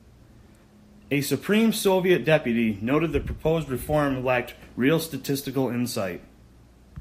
A Supreme Soviet deputy noted the proposed reform lacked real statistical insight.